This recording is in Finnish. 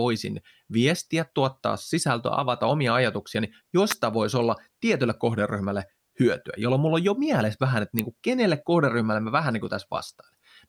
voisin viestiä, tuottaa sisältöä, avata omia ajatuksiani, josta voisi olla tietylle kohderyhmälle hyötyä, jolloin mulla on jo mielessä vähän, että niin kuin kenelle kohderyhmälle mä vähän niin kuin tässä vastaan.